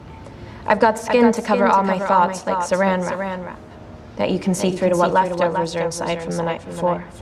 I've got skin to cover all my thoughts like saran wrap that you can see through to what leftovers are inside from the night